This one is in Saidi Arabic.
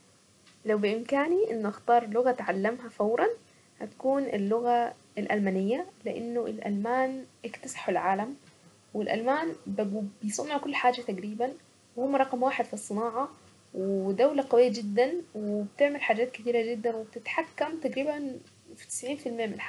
لو بإمكاني اني اختار لغة اتعلمها فورا هتكون اللغة الالمانية. لانه الالمان اكتسحوا العالم، والالمان بقو بيصنعو كل حاجة تقريبا وهم رقم واحد في الصناعة، ودولة قوية جدا وبتعمل حاجات كتيرة جدا وبتتحكم تقريبا في تسعين في المية من